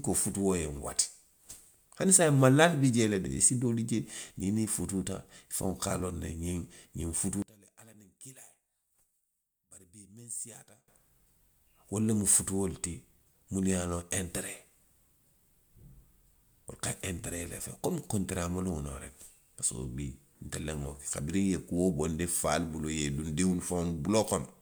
nko futuo ye nwati. Hani saayiŋ, malulaalu bi jee le de. I si doolu je. niŋ i niŋ i futuuta. i faŋo ka a loŋ ne ňiŋ, ňiŋ futuuta le ala niŋ kiilaa ye bari bii miŋ siiyaata, wolu loŋ futuolu ti munnu ye a loŋ enteree, wo ka enteree le fo, komi kontoraa muluŋo loŋ reki. parisiko bii ntelu la moolu kabiriŋ i ye kuo bondi faalu bulu i ye i duŋ diŋolu faŋolu buloo kono,